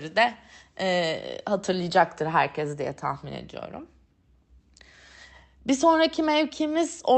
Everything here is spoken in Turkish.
de e, hatırlayacaktır herkes diye tahmin ediyorum. Bir sonraki mevkimiz